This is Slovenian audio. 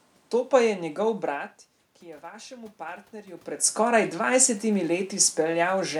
To pa je njegov brat, ki je vašemu partnerju pred skoraj dvajsetimi leti speljal